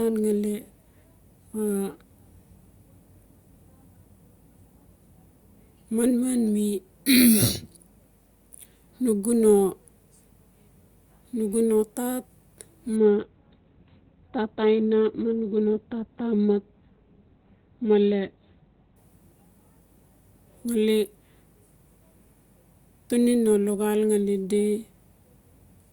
san ngali a manman mi nugu no tat, ma tat iana mi nugu tat tamat. Male tuni no luxal ngali di,